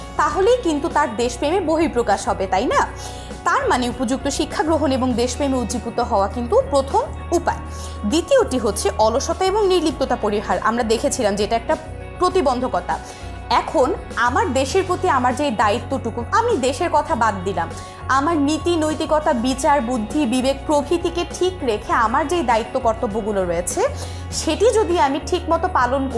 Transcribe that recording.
তাহলেই কিন্তু তার দেশপ্রেমে বহিঃপ্রকাশ হবে তাই না তার মানে উপযুক্ত শিক্ষা গ্রহণ এবং দেশপ্রেমে উজ্জীবিত হওয়া কিন্তু প্রথম উপায় দ্বিতীয়টি হচ্ছে অলসতা এবং নির্লিপ্ততা পরিহার আমরা দেখেছিলাম যে এটা একটা প্রতিবন্ধকতা এখন আমার দেশের প্রতি আমার যে দায়িত্বটুকু আমি দেশের কথা বাদ দিলাম আমার নীতি নৈতিকতা বিচার বুদ্ধি বিবেক প্রভৃতিকে ঠিক রেখে আমার যেই দায়িত্ব কর্তব্যগুলো রয়েছে সেটি যদি আমি ঠিকমতো পালন